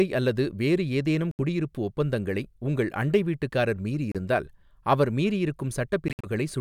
அல்லது வேறு ஏதேனும் குடியிருப்பு ஒப்பந்தங்களை உங்கள் அண்டை வீட்டுக்காரர் மீறியிருந்தால், அவர் மீறியிருக்கும் சட்டப் பிரிவுகளை